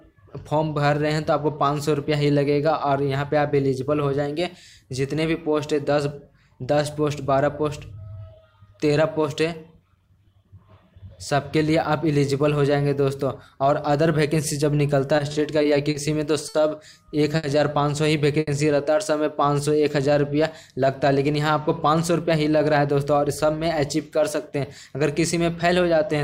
form भर रहे हैं तो आपको पाँच सौ रुपया ही लगेगा और यहाँ पे आप एलिजिबल हो जाएंगे जितने भी पोस्ट है दस दस पोस्ट बारह पोस्ट तेरह पोस्ट है सबके लिए आप एलिजिबल हो जाएंगे दोस्तों और अदर वैकेंसी जब निकलता है स्टेट का या किसी में तो सब एक हज़ार पाँच सौ ही वैकेंसी रहता है और सब में पाँच सौ एक हज़ार रुपया लगता है लेकिन यहाँ आपको पाँच सौ रुपया ही लग रहा है दोस्तों और सब में अचीव कर सकते हैं अगर किसी में फेल हो जाते हैं